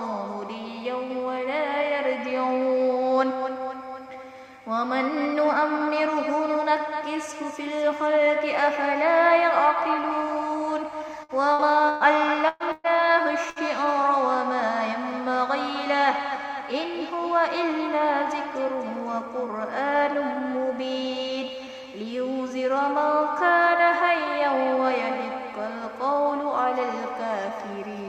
وليا ولا ومن نؤمره ننكسه في الخلق أفلا يعقلون وما علمناه الشعر وما ينبغي له إن هو إلا ذكر وقرآن مبين لينذر من كان هيا ويهق القول على الكافرين